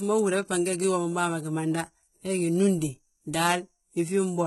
ma húri yaa bég bà nge wii womin bàa ma gimanda: He gí núndi, daal, yíŧi mbol,